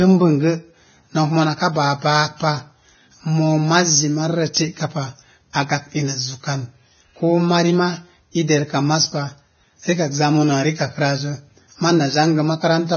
gəmban gə, nok mona ka baa baak pa, moo mazzi marirə te'ka pa. A gakp ina zukan, koo mari ma i derka maz pa. Rikak zamanu a rikarə azzə maz na zangə makaranta